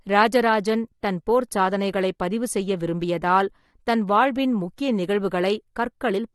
ராஜராஜன் தன் போர்ச் சாதனைகளைப் பதிவுசெய்ய விரும்பியதால், தன் வாழ்வின் முக்கிய நிகழ்வுகளை கற்களில்